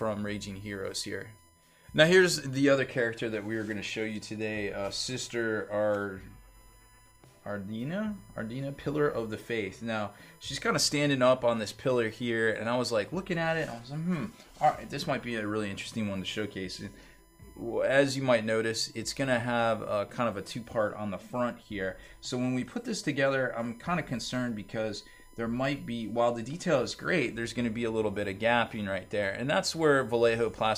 from Raging Heroes here. Now here's the other character that we are going to show you today, uh, Sister Ar Ardina, Ardina, Pillar of the Faith. Now she's kind of standing up on this pillar here, and I was like looking at it, I was like, hmm, all right, this might be a really interesting one to showcase as you might notice, it's going to have a, kind of a two-part on the front here. So when we put this together, I'm kind of concerned because there might be, while the detail is great, there's going to be a little bit of gapping right there. And that's where Vallejo Plastic